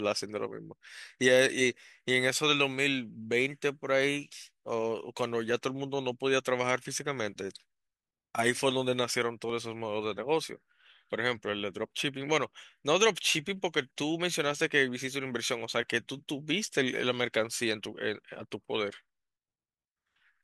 ¿verdad? Haciendo lo mismo. Y, eh, y, y en eso del 2020 por ahí, o cuando ya todo el mundo no podía trabajar físicamente, Ahí fue donde nacieron todos esos modelos de negocio. Por ejemplo, el de dropshipping. Bueno, no dropshipping porque tú mencionaste que hiciste una inversión, o sea, que tú tuviste el- la mercancía en tu, en- a tu poder.